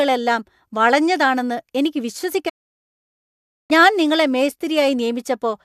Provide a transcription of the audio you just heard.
ടൈലുകളെല്ലാം വളഞ്ഞതാണെന്ന് എനിക്ക് വിശ്വസിക്കാൻ ഞാൻ നിങ്ങളെ മേസ്തിരിയായി നിയമിച്ചപ്പോ